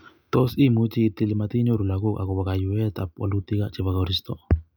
Tos, imuchi itil matinyoru lagok akopo kayweet ap walutik chepo koristo